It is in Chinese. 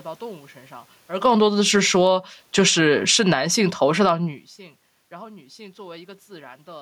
到动物身上，而更多的是说，就是是男性投射到女性，然后女性作为一个自然的